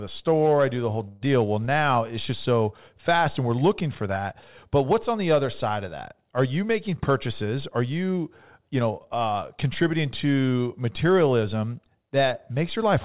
the store i do the whole deal well now it's just so fast and we're looking for that but what's on the other side of that are you making purchases are you you know uh, contributing to materialism that makes your life